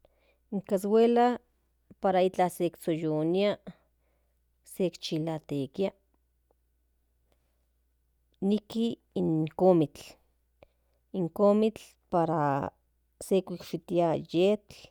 in cashuela para iklan tikzhoyonia se chilatekia nijki in komikl in komikl para se yishitia yetl